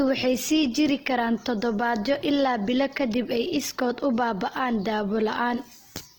waxay sii jiri karaan toddobaadyo ilaa bilo ka dibna ay iskood u baaba'aan, daawo la'aan.